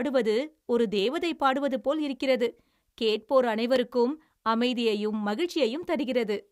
பாடுவது ஒரு தேவதை பாடுவது போல் இருக்கிறது. கேட்போர் அனைவருக்கும் அமைதியையும் மகிழ்ச்சியையும் தருகிறது.